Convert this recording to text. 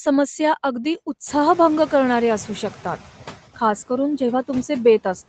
समस्या अगदी उत्साहभंग करणाऱ्या असू शकतात, खास करून जेव्हा तुमचे बेत